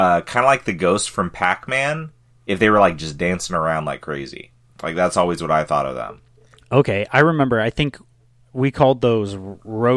uh, kind of like the ghost from Pac Man if they were like just dancing around like crazy. Like that's always what I thought of them. Okay, I remember. I think we called those roses,